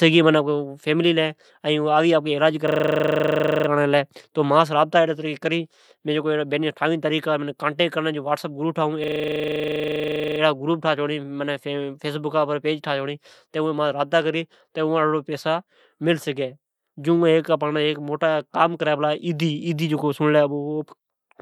بھرسگھی فیملی لی ۔ این آوی آپکا علاج کرانڑی لی تو مانس رابطا ایڑی طریقی سے کری ۔ مین بہ ایڑا طریقا ٹھاوئن واسٹاپ پر یا فیسبکا پر ایڑا گریپ ٹھاوین جکو مانس رابطا کرسگھی۔ جون اواں پہسہ ملی سگھی ۔جون ھیک کام کری پلا ایدی کری پلا ۔